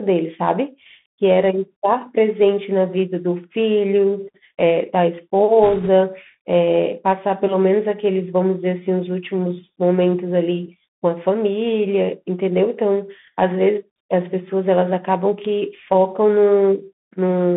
dele, sabe? Que era estar presente na vida do filho, é, da esposa é, passar pelo menos aqueles, vamos dizer assim, os últimos momentos ali com a família, entendeu? Então, às vezes as pessoas elas acabam que focam no, no,